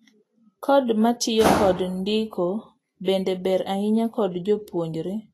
Codes matiyo kod ndiko bende ber ahinya kod jop[uonjre